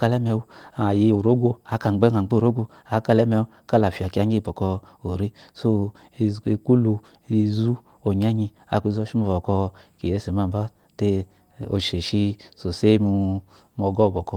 ekala emɛwu əayi orogwo akagbe əɔ gbɛ orogwo akala emɛwu, kalafya kiya ngibɔkɔ ori so ekulu izu onyanyi aku izɔfi bɔƙ kiyese maba te osheshi soseyi mu mɔgɔwu bɔkɔ